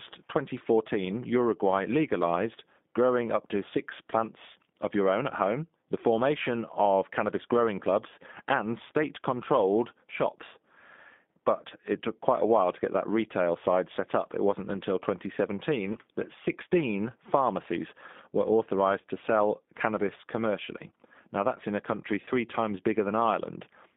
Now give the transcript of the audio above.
2014, Uruguay legalized growing up to six plants of your own at home, the formation of cannabis growing clubs, and state controlled shops. But it took quite a while to get that retail side set up. It wasn't until 2017 that 16 pharmacies were authorised to sell cannabis commercially. Now, that's in a country three times bigger than Ireland